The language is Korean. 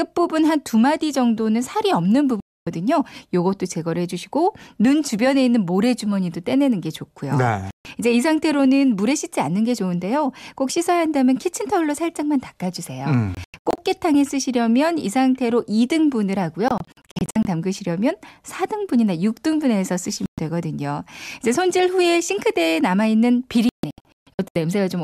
끝 부분 한 두 마디 정도는 살이 없는 부분이거든요. 요것도 제거를 해주시고 눈 주변에 있는 모래주머니도 떼내는 게 좋고요. 네. 이제 이 상태로는 물에 씻지 않는 게 좋은데요. 꼭 씻어야 한다면 키친타올로 살짝만 닦아주세요. 음. 꽃게탕에 쓰시려면 이 상태로 2등분을 하고요. 게장 담그시려면 4등분이나 6등분에서 쓰시면 되거든요. 이제 손질 후에 싱크대에 남아있는 비린내, 이것도 냄새가 좀